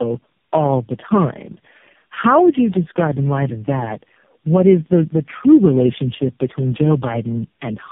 all the time. How would you describe, in light of that, what is the the true relationship between Joe Biden and